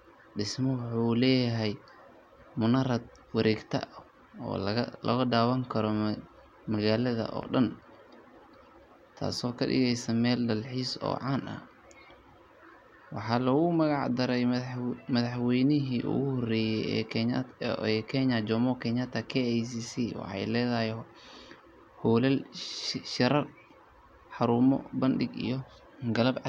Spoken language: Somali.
Dhismuhu wuxuu leeyahay munaarad wareegta oo laga daawan karo magaalada oo dhan, taasoo ka dhigaysa meel dalxiis oo caan ah. Waxaa loogu magac daray madaxweynihii ugu horreeyay ee Kenya Jomo Kenyatta. KICC waxay leedahay hoolal shirar, xarumo bandhig iyo qalab